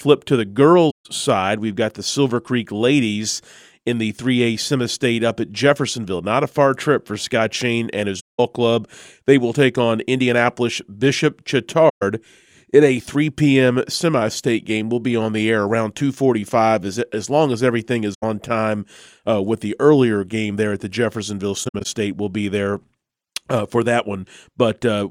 flip to the girls' side. We've got the Silver Creek Ladies in the 3A semi-state up at Jeffersonville. Not a far trip for Scott Shane and his ball club. They will take on Indianapolis Bishop Chatard in a 3 p.m. semi-state game. We'll be on the air around 2:45 as as long as everything is on time. Uh, with the earlier game there at the Jeffersonville semi-state, we'll be there uh, for that one. But uh,